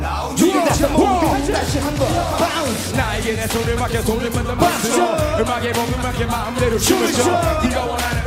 주인 다시 한번 그 다시 한번 바운스 나에게 내 손을 맡겨 손을 뻗는 박수 음악에 몸을 맡겨 마음대로 춤을 춰 네가 원하는